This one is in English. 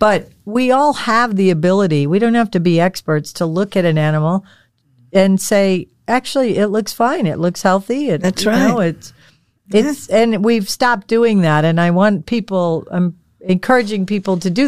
But we all have the ability, we don't have to be experts to look at an animal and say, actually, it looks fine. It looks healthy. It, That's right. You know, it's, it's, yeah. and we've stopped doing that. And I want people, I'm encouraging people to do